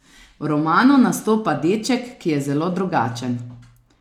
V romanu nastopa deček, ki je zelo drugačen.